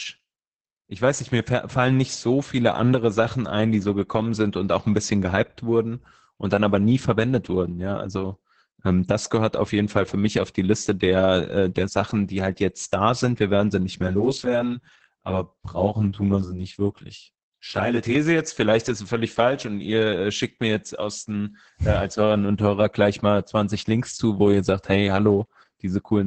ich weiß nicht, mir fallen nicht so viele andere Sachen ein, die so gekommen sind und auch ein bisschen gehypt wurden und dann aber nie verwendet wurden, ja. Also ähm, das gehört auf jeden Fall für mich auf die Liste der, äh, der Sachen, die halt jetzt da sind. Wir werden sie nicht mehr loswerden, aber brauchen tun wir sie nicht wirklich. Steile These jetzt, vielleicht ist sie völlig falsch und ihr äh, schickt mir jetzt aus den, äh, als Hörerinnen und Hörer gleich mal 20 Links zu, wo ihr sagt, hey, hallo, diese coolen